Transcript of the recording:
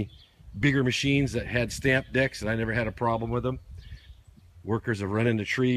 bigger machines that had stamp decks and I never had a problem with them. Workers have run into trees